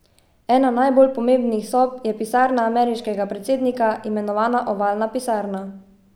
Ena najbolj pomembnih sob je pisarna ameriškega predsednika, imenovana ovalna pisarna.